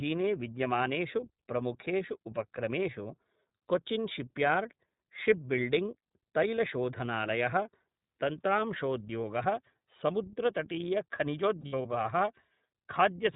अधीने विद्यमानेषु प्रमुखेषु उपक्रमेषु कोचिन्शिपयार्ड्, शिप्बिल्डिङ्, तैलशोधनालयः, तन्त्रांशोद्योगः, समुद्रतटीयखनिजोद्योगाः,